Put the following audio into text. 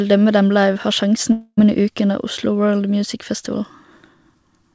vil dømme dem live, har sjansen kommende uke under Oslo World Music Festival.